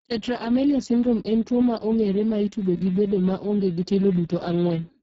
Tetra amelia syndrome en tuo ma ong'ere ma itudo gi bedo ma onge gi tielo duto ang'wen.